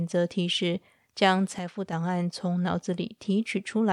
择题时，将财富档案从脑子里提取出来，